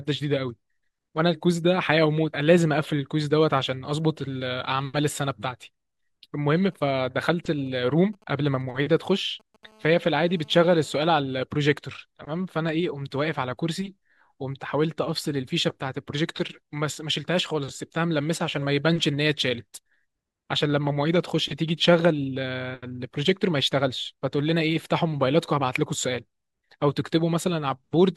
ماده شديده قوي وانا الكويز ده حياه وموت انا لازم اقفل الكويز دوت عشان اظبط ال- اعمال السنه بتاعتي المهم فدخلت الروم قبل ما المعيده تخش فهي في العادي بتشغل السؤال على البروجيكتور تمام فانا ايه قمت واقف على كرسي قمت حاولت افصل الفيشه بتاعت البروجيكتور بس ما شلتهاش خالص سبتها ملمسه عشان ما يبانش ان هي اتشالت عشان لما معيده تخش تيجي تشغل آه، البروجيكتور ما يشتغلش فتقول لنا ايه افتحوا موبايلاتكم هبعت لكم السؤال او تكتبوا مثلا على البورد